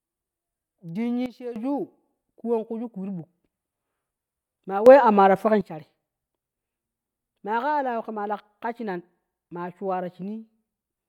dinyi sheeju kuwon kunju kui ti ɓok, maa wee amma ta yoki in shari, maa kala alau ke maa la kasshi nan, maa shuwa ta shinii